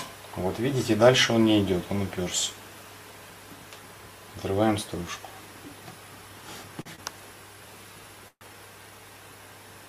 Вот видите, дальше он не идет, он уперся. Отрываем стружку.